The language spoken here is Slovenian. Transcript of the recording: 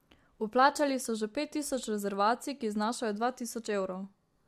Vplačali so že pet tisoč rezervacij, ki znašajo dva tisoč evrov.